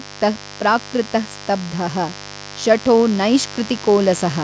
ಅಯುಕ್ತಃ ಪ್ರಾಕೃತಃ ಸ್ತಬ್ಧಃ ಶಠೋ ನೈಷ್ಕೃತಿಕೋಲಸಃ।